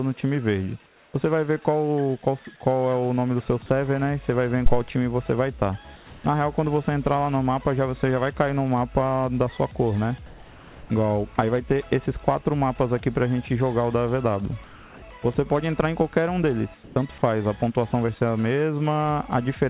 no time verde você vai ver qual, qual, qual é o nome do seu server, né? E você vai ver em qual time você vai estar. Tá. Na real, quando você entrar lá no mapa, já, você já vai cair no mapa da sua cor, né? Igual, aí vai ter esses quatro mapas aqui pra gente jogar o da VW. Você pode entrar em qualquer um deles, tanto faz, a pontuação vai ser a mesma, a diferença